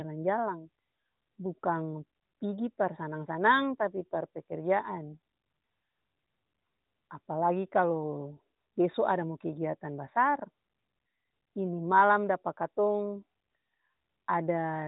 dijalang-jalang bukang pigi par sanang-sanang tapi par pekerjaan. Apalagi kalu beso ada mo kegiatan basar ini malam dapa katong ada